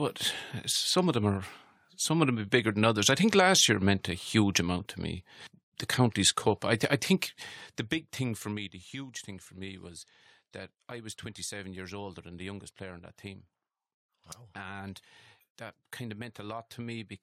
but some of them are some of them are bigger than others. I think last year meant a huge amount to me. The county's cup. I, th- I think the big thing for me, the huge thing for me, was that I was 27 years older than the youngest player on that team. Wow! And that kind of meant a lot to me